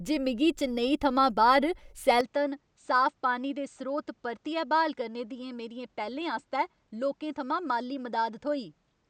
जे मिगी चेन्नई थमां बाह्र सैलतन, साफ पानी दे स्रोत परतियै ब्हाल करने दियें मेरियें पैह्लें आस्तै लोकें थमां माल्ली मदाद थ्होई।